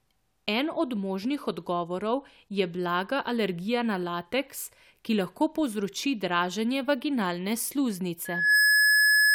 En od možnih odgovorov je blaga alergija na lateks, ki lahko povzroči draženje vaginalne sluznice.